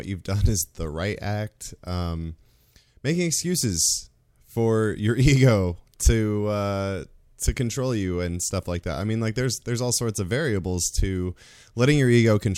you've done is the right act, um, making excuses for your ego to uh, to control you and stuff like that. I mean, like there's there's all sorts of variables to letting your ego control